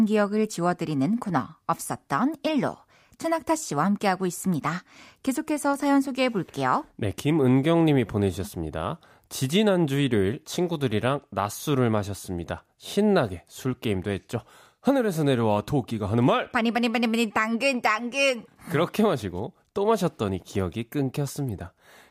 기억을 지워드리는 코너 없었던 일로 천낙타 씨와 함께하고 있습니다. 계속해서 사연 소개해 볼게요. 네, 김은경 님이 보내주셨습니다. 지지난주 일요일 친구들이랑 낮술을 마셨습니다. 신나게 술게임도 했죠. 하늘에서 내려와 토끼가 하는 말! 바니, 바니, 바니, 바니, 당근, 당근! 그렇게 마시고 또 마셨더니 기억이 끊겼습니다.